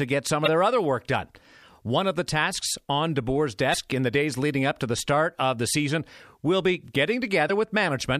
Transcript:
get some of their other work done. One of the tasks on DeBoer's desk in the days leading up to the start of the season will be getting together with management